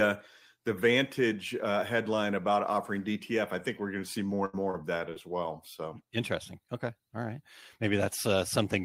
the Vantage uh, headline about offering DTF. I think we're going to see more and more of that as well. So interesting. Okay. All right. Maybe that's uh, something